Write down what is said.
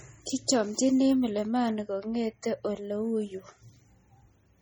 Kichomchini mlimani kongete oleuyo.